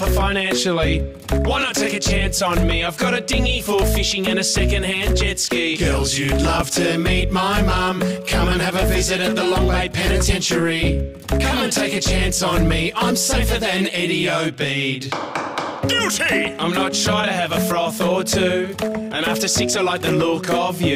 financially. Why not take a chance on me? I've got a dinghy for fishing and a second-hand jet ski. Girls, you'd love to meet my mum. Come and have a visit at the Long Bay Penitentiary. Come and take a chance on me. I'm safer than Eddie Obeid. Guilty. I'm not shy to have a froth or two. And after six, I like the look of